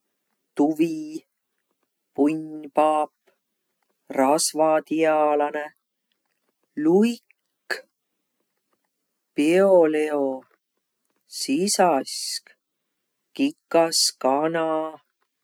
tuvi, punnpaap, rasvatialanõ, luik, pioleo, sisaskkikas, kana,